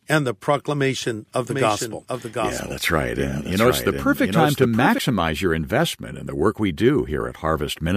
and the proclamation of the gospel. Yeah, that's right. And, you know, it's the perfect time to maximize your investment in the work we do here at Harvest